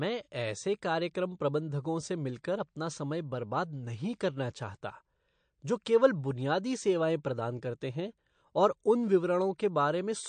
मैं ऐसे कार्यक्रम प्रबंधकों से मिलकर अपना समय बर्बाद नहीं करना चाहता जो केवल बुनियादी सेवाएँ प्रदान करते हैं और उन विवरणों के बारे में